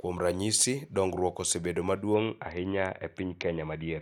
Kuom ranyisi, dongruok osebedo maduong� ahinya e piny Kenya ma Diere�